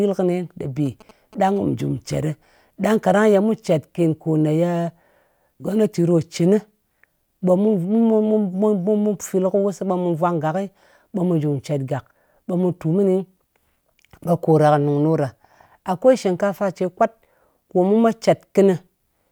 yɨl kɨni lèbè ɗang kù nju cet ɗɨ. Ɗang kaɗang mu cèt ken kò ye gomnatì ɗo cɨn, ɓe mu mu mu mu fil kɨ wus, ɓe mu vwang gakɨ, ɓe mu jù cet gàk. Ɓe mu tùm kɨni, ɓe ko ɗa kɨ nuǹg ɗo ɗa. Akwei shingkafa ce kwat, kò mu met cet kɨnɨ.